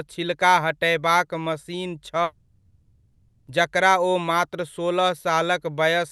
छिलका हटयबाक मशीन छल, जकरा ओ मात्र सोलह सालक बयसमे